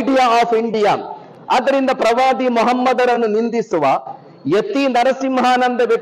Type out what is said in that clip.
idea of India ಆದ್ದರಿಂದ ಪ್ರವಾದಿ ಮೊಹಮ್ಮದರನ್ನು ನಿಂದಿಸುವ ಯತಿ ನರಸಿಂಹಾನಂದ